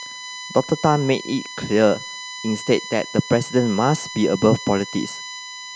Doctor Tang made it clear instead that the president must be above politics